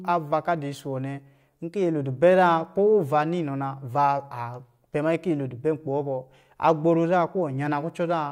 ava ka di si wɔnɛ, nki nyɛlo di bɛ zan, ko va ni nɔ na, va a pɛ manyi ki nyɛlo di bɛ nkpi wɔ bɔ. A gboro zan, ki wɔ nyana kucɔ zan,